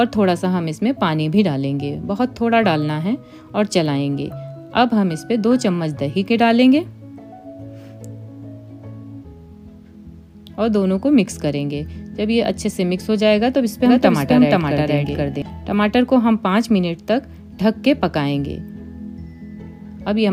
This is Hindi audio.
और थोड़ा सा हम इसमें पानी भी डालेंगे बहुत थोड़ा डालना है और चलाएंगे अब हम इस पे दो चम्मच दही के डालेंगे और दोनों को मिक्स करेंगे जब ये अच्छे से मिक्स हो जाएगा तब तो इस पर हम टमाटर ऐड कर देंगे टमाटर को हम पाँच मिनट तक ढक के पकाएंगे अब ये